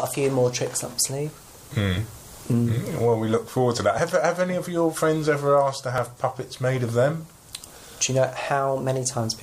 a few more tricks up my sleeve. Hmm. Mm. Mm. Well, we look forward to that. Have, have any of your friends ever asked to have puppets made of them? Do you know how many times